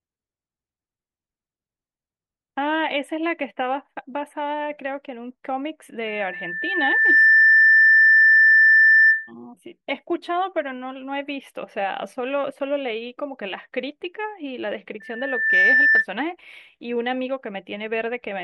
Ah, esa es la que está bas- basada, creo que en un cómics de Argentina, ¿es? Ah, sí. He escuchado, pero no, no he visto. O sea, solo, solo leí como que las críticas y la descripción de lo que es el personaje y un amigo que me tiene verde que me